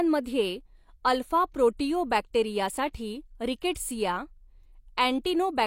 उदाहरणांमध्ये, अल्फा प्रोटिओबॅक्टेरियासाठी रिकेटसिया,